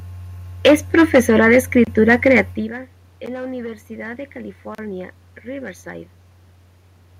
Es profesora de escritura creativa en la Universidad de California, Riverside.